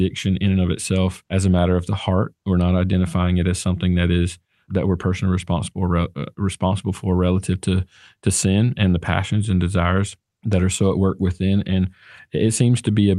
addiction in and of itself as a matter of the heart. We're not identifying it as something that is that we're personally responsible re- responsible for relative to to sin and the passions and desires that are so at work within. And it seems to be a